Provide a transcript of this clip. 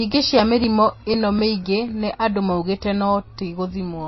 Nyingĩ cia mĩrimũ ĩno mĩingĩ nĩ andũ maugĩte no ti gũthimwo